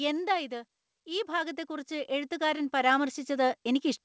എന്തായിത്? ഈ ഭാഗത്തെക്കുറിച്ച് എഴുത്തുകാരന്‍ പരാമർശിച്ചത് എനിക്ക് ഇഷ്ടപ്പെടുന്നില്ല.